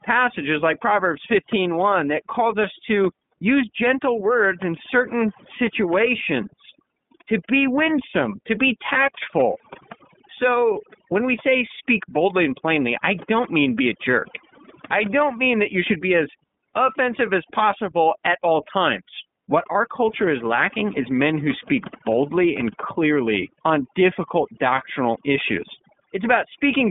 passages like Proverbs 15:1 that calls us to use gentle words in certain situations, to be winsome, to be tactful, so, when we say speak boldly and plainly, I don't mean be a jerk. I don't mean that you should be as offensive as possible at all times. What our culture is lacking is men who speak boldly and clearly on difficult doctrinal issues. It's about speaking